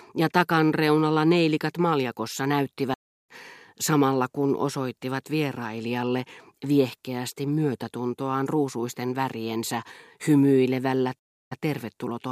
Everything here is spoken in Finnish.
ja takan reunalla neilikat maljakossa näyttivät, samalla kun osoittivat vierailijalle viehkeästi myötätuntoaan ruusuisten väriensä hymyilevällä tervetulotoivotuksella,